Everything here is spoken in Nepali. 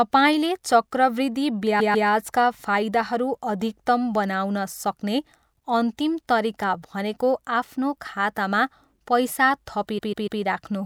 तपाईँले चक्रवृद्धि ब्याजका फाइदाहरू अधिकतम बनाउन सक्ने अन्तिम तरिका भनेको आफ्नो खातामा पैसा थपिराख्नु